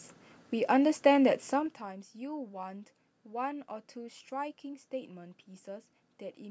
we understand that sometimes you want one or two striking statement pieces that